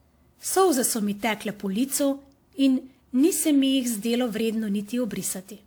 Solze so mi tekle po licu in ni se mi jih zdelo vredno niti obrisati.